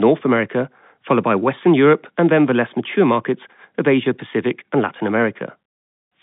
North America, followed by Western Europe and then the less mature markets of Asia Pacific and Latin America.